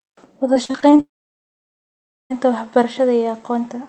Wadashaqeyntu horumarinta waxbarashada iyo aqoonta.